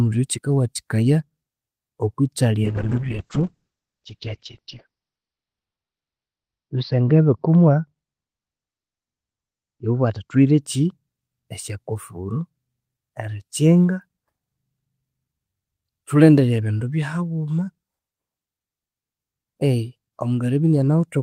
kyikawathikaya okwethalhya ebindu byethu kithyakithya. Bisenge bikumwa yowabuwathi thuyirekyi esyakofuru erikyinga thulindire ebindu byahaghuma. omundu eribya enanawithe